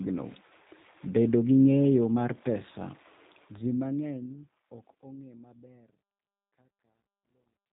Bedo gi ng'eyo mar pesa. Ji mang'eny ok ong'eyo maber kaka loan